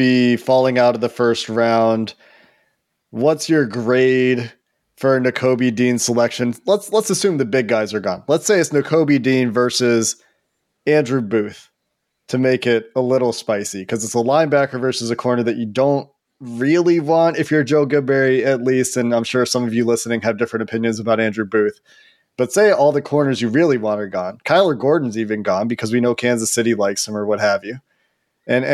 be falling out of the first round. What's your grade for Nakobe Dean selection? Let's let's assume the big guys are gone. Let's say it's Nakobe Dean versus Andrew Booth to make it a little spicy because it's a linebacker versus a corner that you don't really want if you're Joe Goodberry at least, and I'm sure some of you listening have different opinions about Andrew Booth. But say all the corners you really want are gone. Kyler Gordon's even gone because we know Kansas City likes him or what have you and